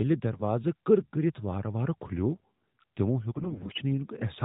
دروازٕ كٕر كرِتھ وارٕ وارٕ كھُلیوو، تِمو ہیوٚک نہٕ وُچھنہٕ یِنُك احساس